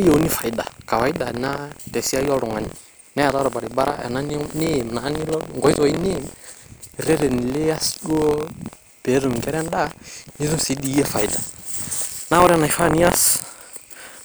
keyieuni faida kawaida ina te siai oltung`ani neetai olbaribara ena niim naa nilo inkoitoi niim rreteni lias duo pee etum nkera en`daa nitum sii dii iyie faida. Naa ore enaifaa niyas